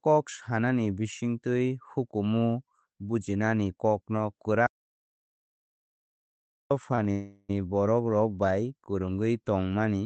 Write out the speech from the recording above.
kok sanani bisingtwi hukumu bujinani kokno kwrak dophani borokrok bai kwrwngwi tongmani.